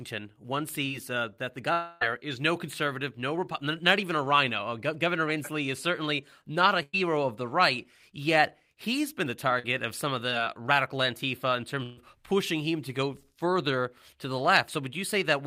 Washington, one sees uh, that the governor there is no conservative, no Republican, not even a RINO. Uh, Go- governor Inslee is certainly not a hero of the right, yet he's been the target of some of the radical Antifa in terms of pushing him to go further to the left. So, would you say that